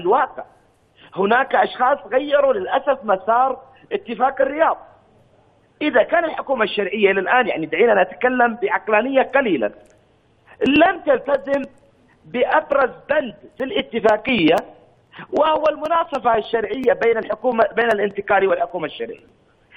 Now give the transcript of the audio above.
بالواقع هناك اشخاص غيروا للاسف مسار اتفاق الرياض اذا كان الحكومه الشرعيه الى الان يعني دعينا نتكلم بعقلانيه قليلا لم تلتزم بابرز بند في الاتفاقيه وهو المناصفه الشرعيه بين الحكومه بين الانتقالي والحكومه الشرعيه.